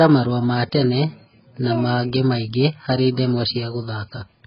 marũa ma tene na mangĩ maingĩ harĩ ndemwa cia gũthaaka